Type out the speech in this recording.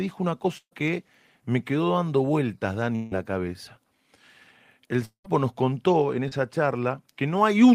dijo una cosa que me quedó dando vueltas, Dani, la cabeza. El sapo nos contó en esa charla que no hay un